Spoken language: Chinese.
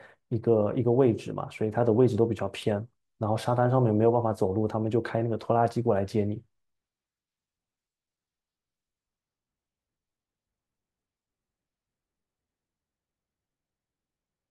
一个一个位置嘛，所以它的位置都比较偏。然后沙滩上面没有办法走路，他们就开那个拖拉机过来接你。